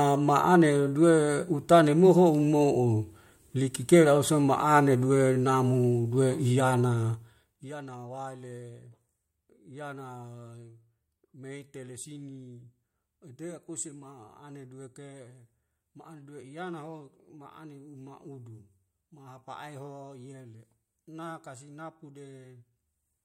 ma'ane duwe utane moho umo'o liki kera o soma'ane duwe namhu duwe o iyana iyana wae le iyana mei tele sini uetewak kuse ma a'ane duwek ke'e ma'ane duwe iyana ho ma'anen ma'udu mahapa ae ho iyele na kasi napude